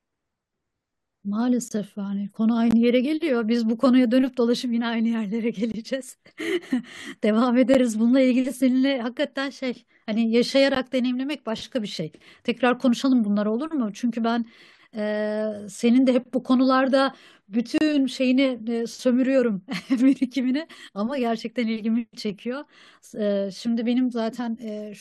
Maalesef yani konu aynı yere geliyor. Biz bu konuya dönüp dolaşıp yine aynı yerlere geleceğiz. Devam ederiz. Bununla ilgili seninle hakikaten şey hani yaşayarak deneyimlemek başka bir şey. Tekrar konuşalım bunlar olur mu? Çünkü ben eee, senin de hep bu konularda bütün şeyini e, sömürüyorum birikimini ama gerçekten ilgimi çekiyor. Eee, şimdi benim zaten eee,